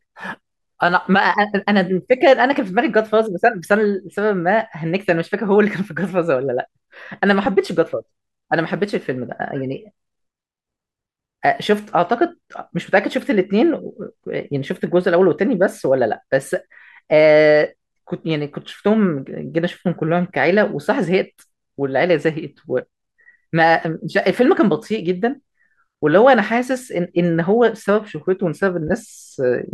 انا ما انا أنا الفكره إن انا كان في دماغي جاد فاز بس انا بس انا لسبب ما هنكت انا مش فاكر هو اللي كان في جاد فاز ولا لا انا ما حبيتش جاد فاز انا ما حبيتش الفيلم ده يعني آه، شفت اعتقد مش متاكد شفت الاثنين يعني شفت الجزء الاول والثاني بس ولا لا بس آه كنت يعني كنت شفتهم جينا شفتهم كلهم كعيله وصح زهقت والعيله زهقت وما مش- الفيلم كان بطيء جدا واللي هو انا حاسس ان ان هو سبب شهرته وسبب الناس آه،